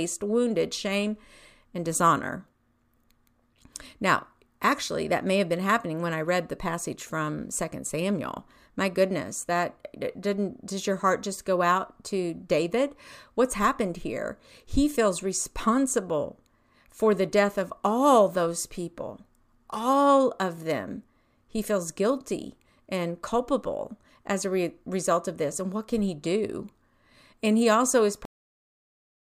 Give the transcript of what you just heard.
wounded, shame, and dishonor. Now, actually, that may have been happening when I read the passage from Second Samuel. My goodness, that didn't, does your heart just go out to David? What's happened here? He feels responsible for the death of all those people, all of them. He feels guilty and culpable as a re- result of this. And what can he do? And he also is probably